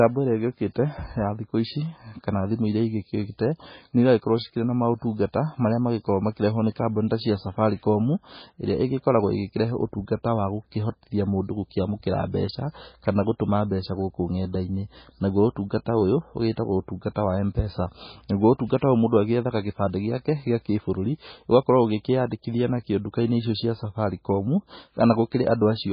Mĩtambo ĩrĩa ĩgĩũkĩte ya thikũ ici kana thimũ iria ĩgĩũkĩte nĩ ĩragĩkorwo cikĩrĩ na maũtungata marĩa magĩkoragwo makĩrehwo nĩ kambuni ta cia Safaricom ĩrĩa ĩgĩkoragwo ĩgĩkĩrehe ũtungata wa gũkũhotithia mũndũ gũkĩamũkĩra mbeca kana gũtũma mbeca gũkũ ng'enda-inĩ. Naguo ũtungata ũyũ ũgĩtagwo ũtungata wa Mpesa naguo ũtungata ũyũ mũndũ agĩethaga gĩbandĩ gĩake gĩa kĩbũrũri ũgakorwo ũgĩkĩyandĩkithia nakĩo nduka-inĩ icio cia Safaricom kana gũkĩrĩ andũ acio